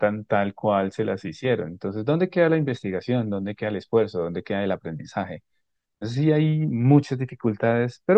tal cual se las hicieron. Entonces, ¿dónde queda la investigación? ¿Dónde queda el esfuerzo? ¿Dónde queda el aprendizaje? Sí hay muchas dificultades, pero